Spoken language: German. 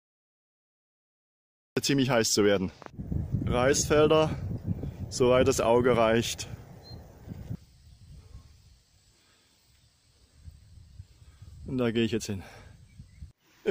ziemlich heiß zu werden. Reisfelder, soweit das Auge reicht. Und da gehe ich jetzt hin.